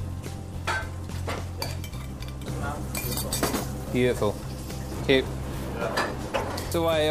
Beautiful. Cute. So weigh